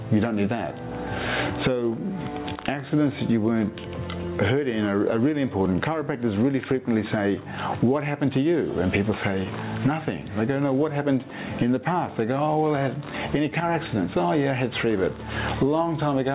you don't need that. So accidents that you weren't hurt in are, are really important. Chiropractors really frequently say, what happened to you? And people say, nothing. They go, no, what happened in the past? They go, oh, well, I had any car accidents? Oh, yeah, I had three, but long time